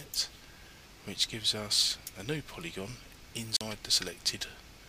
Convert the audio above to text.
which gives us a new polygon inside the selected